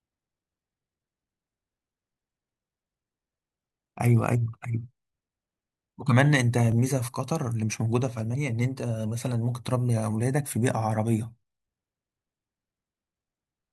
ايوه ايوه ايوه وكمان انت ميزه في قطر اللي مش موجوده في المانيا ان انت مثلا ممكن تربي اولادك في بيئه عربيه